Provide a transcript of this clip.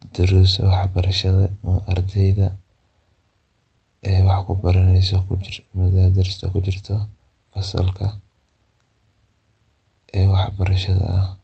daarsi waxbarashada ardeyda, ee wax kubaraneysoh darsi kijirtoh ee waxbarashada.